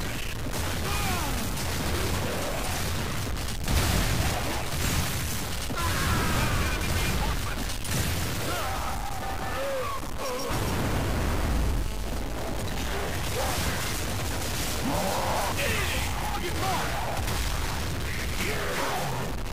Yeah!